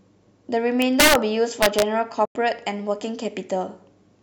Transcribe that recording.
the remainder will be used for general corporate and working capital